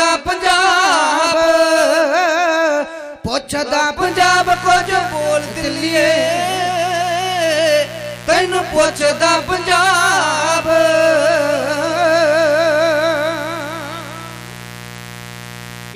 ਪੰਜਾਬ ਪੁੱਛਦਾ ਪੰਜਾਬ ਕੁਝ ਬੋਲ ਦਿੱਲੀਏ ਤੈਨੂੰ ਪੁੱਛਦਾ ਪੰਜਾਬ